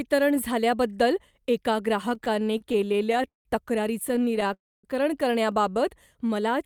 वितरण झाल्याबद्दल एका ग्राहकाने केलेल्या तक्रारीचं निराकरण करण्याबाबत मला